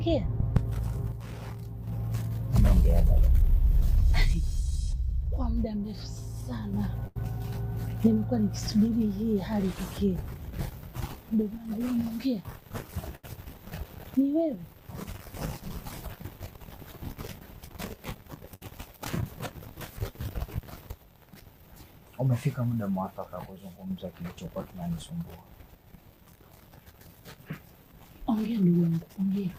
kuongea Kwa muda mrefu sana nimekuwa nikisubiri hii hali pekee. Mdogo wangu unaongea, ni wewe? Umefika muda mwafaka kuzungumza kilichokuwa kinanisumbua. Ongea ndugu wangu, ongea,